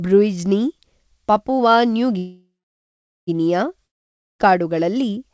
bruijni, Papua New Guinea ಮಳೆಕಾಡುಗಳಲ್ಲಿ